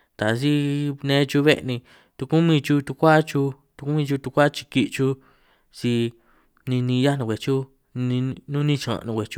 taj si nne chuj be' ni tukumin chuj tukua chuj tukumin chuj tukua chiki chuj si ninin 'hiaj nungwej chuj ni nun ninj chiñan' nungwej